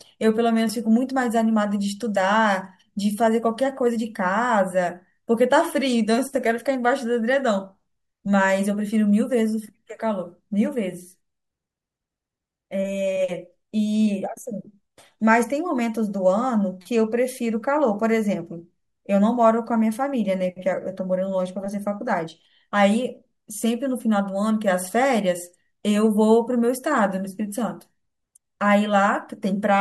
eu pelo menos fico muito mais animada de estudar, de fazer qualquer coisa de casa. Porque tá frio, então eu só quero ficar embaixo do edredom. Mas eu prefiro mil vezes o frio que é calor. Mil vezes. É, E assim, mas tem momentos do ano que eu prefiro calor. Por exemplo, eu não moro com a minha família, né? Porque eu tô morando longe para fazer faculdade. Aí, sempre no final do ano, que é as férias, eu vou pro meu estado, no Espírito Santo. Aí lá tem